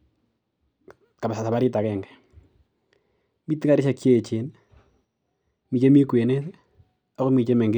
sabarit aenge miten karissiek cheechen, miten chemi kwenet ago mi chemengech